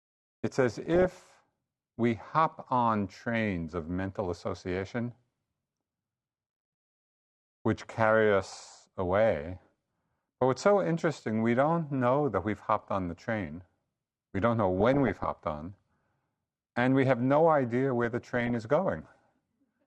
It's as if we hop on trains of mental association, which carry us away. But what's so interesting, we don't know that we've hopped on the train. We don't know when we've hopped on. And we have no idea where the train is going,